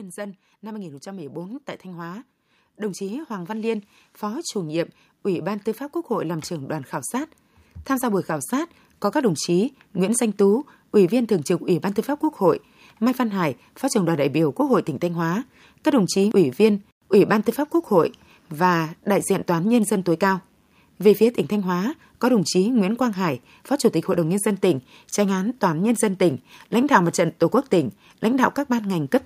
nhân dân năm 2014 tại Thanh Hóa. Đồng chí Hoàng Văn Liên, Phó chủ nhiệm Ủy ban Tư pháp Quốc hội làm trưởng đoàn khảo sát. Tham gia buổi khảo sát có các đồng chí Nguyễn Danh Tú, Ủy viên Thường trực Ủy ban Tư pháp Quốc hội, Mai Văn Hải, Phó trưởng đoàn đại biểu Quốc hội tỉnh Thanh Hóa, các đồng chí Ủy viên Ủy ban Tư pháp Quốc hội, và đại diện Toán Nhân dân tối cao. Về phía tỉnh Thanh Hóa, có đồng chí Nguyễn Quang Hải, Phó Chủ tịch Hội đồng Nhân dân tỉnh, tranh án Toán Nhân dân tỉnh, lãnh đạo Mặt trận Tổ quốc tỉnh, lãnh đạo các ban ngành cấp